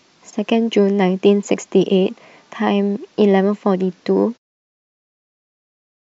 second June nineteen sixty eight time eleven forty two